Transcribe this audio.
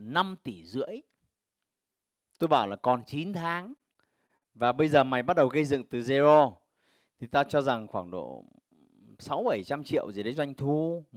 5 tỷ rưỡi. Tôi bảo là còn 9 tháng và bây giờ mày bắt đầu gây dựng từ zero thì ta cho rằng khoảng độ 6 700 triệu gì đấy doanh thu